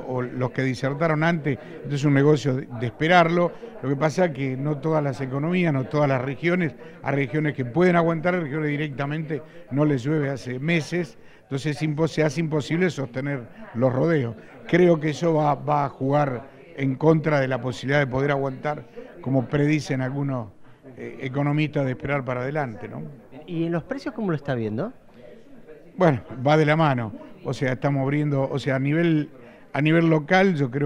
los que disertaron antes, esto es un negocio de, esperarlo. Lo que pasa es que no todas las economías, no todas las regiones, hay regiones que pueden aguantar, regiones directamente no les llueve hace meses, entonces se hace imposible sostener los rodeos. Creo que eso va, a jugar en contra de la posibilidad de poder aguantar, como predicen algunos eh, economistas, de esperar para adelante. ¿Y en los precios cómo lo está viendo? Bueno, va de la mano. O sea, estamos abriendo, o sea, a nivel, a nivel local yo creo